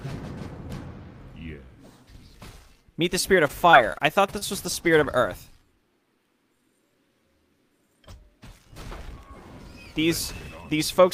Meet the spirit of fire. I thought this was the spirit of earth. These these folks